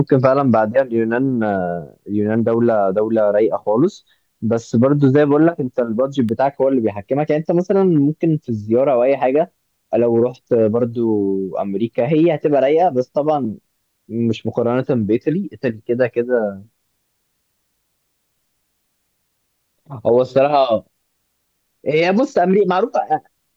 فعلا بعدها اليونان آه، اليونان دوله دوله رايقه خالص بس برضو زي بقول لك انت البادجت بتاعك هو اللي بيحكمك يعني انت مثلا ممكن في الزياره او اي حاجه لو رحت برضو امريكا هي هتبقى رايقه بس طبعا مش مقارنه بايطالي ايطالي كده كده هو الصراحه هي بص امريكا معروفه